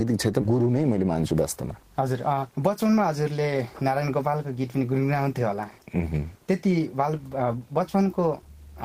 साङ्गीतिक क्षेत्रमा गुरु नै मैले मान्छु वास्तवमा हजुर बचपनमा हजुरले नारायण गोपालको गीत पनि गुनगुनाउँथ्यो होला त्यति बाल बचपनको